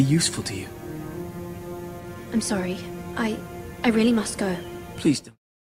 useful to you. I'm sorry. I... I really must go. Please don't despair.